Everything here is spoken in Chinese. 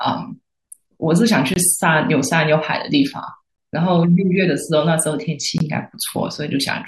嗯，我是想去山有山有海的地方。然后六月的时候，那时候天气应该不错，所以就想